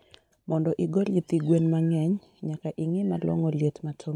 Mondo igol nyithi gwen mangeny, nyaka ingii malongo liet ma toong